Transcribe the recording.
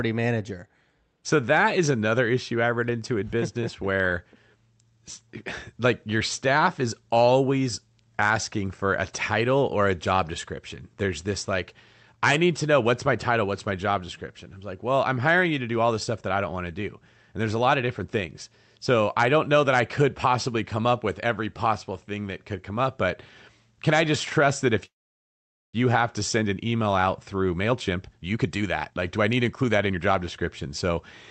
manager? So that is another issue I run into in business where, like, your staff is always asking for a title or a job description. There's this, like, I need to know what's my title, what's my job description. I'm like, well, I'm hiring you to do all the stuff that I don't want to do. And there's a lot of different things. So I don't know that I could possibly come up with every possible thing that could come up, but can I just trust that if you have to send an email out through MailChimp, you could do that? Like, do I need to include that in your job description? So